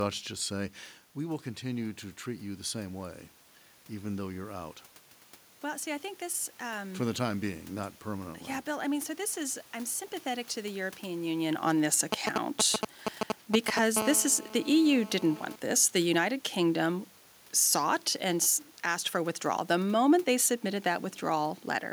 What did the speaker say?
Dutch just say, we will continue to treat you the same way, even though you're out? Well, see, I think this. Um, For the time being, not permanently. Yeah, Bill, I mean, so this is. I'm sympathetic to the European Union on this account because this is. The EU didn't want this. The United Kingdom sought and asked for withdrawal. The moment they submitted that withdrawal letter,